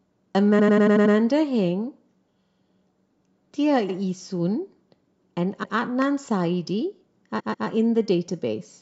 Amanda Heng Tear Ee Soon and Adnan Saidi are in the database